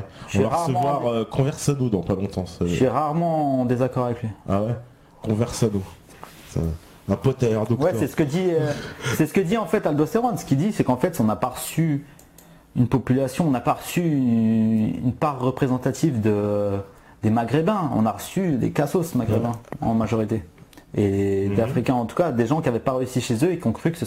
On va recevoir euh, Conversado dans pas longtemps. Je suis rarement en désaccord avec lui. Ah ouais Conversado. Euh, ouais, c'est ce que dit, euh, c'est ce que dit en fait Aldo Aldocérone. Ce qu'il dit, c'est qu'en fait, on n'a pas reçu une population, on n'a pas reçu une, part représentative de, des Maghrébins. On a reçu des cassos maghrébins en majorité et d'Africains mhm. en tout cas, des gens qui n'avaient pas réussi chez eux et qui ont cru que ce